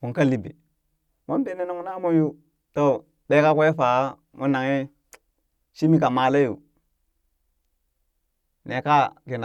mon ka liɓe moon bene nuŋ namoon yoo too ɓee kakwee faa moonaghe shimi ka malee yoo nee kaa kina